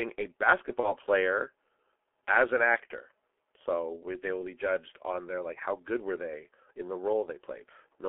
a basketball player as an actor. So we, they will be judged on their like how good were they in the role they played. No